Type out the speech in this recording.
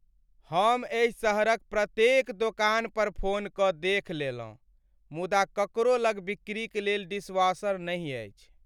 हम एहि सहरक प्रत्येक दोकान पर फोन कऽ देखि लेलहुँ, मुदा ककरो लग बिक्रीक लेल डिशवॉशर नहि अछि।